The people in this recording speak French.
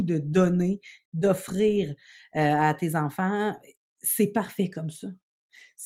de donner, d'offrir euh, à tes enfants, c'est parfait comme ça.